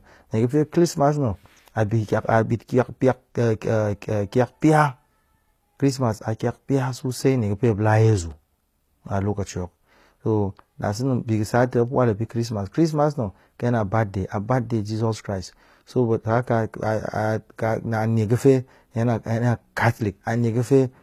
nie ga̱fe chrismas na̱ a bi kiak a bit kiak kiak piak kiak pia chrismas a kiak pia susai nie ga̱fe muap la yezu alokaci hok ɗasa̱na̱ bi ga̱ sa̱ to muap kwal ni muap yin chrismas, chrismas na̱ ƙana birthday a birthday jesus christ so na nie ga̱fe hen-a hen-a catholic an nie ga̱fe